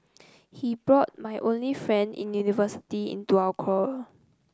he brought my only friend in university into our quarrel